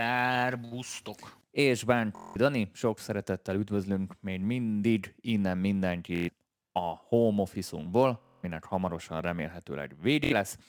Szerbusztok! És Bánkuti Dani, sok szeretettel üdvözlünk még mindig innen mindenkit a home office-unkból, aminek hamarosan remélhetőleg vége lesz.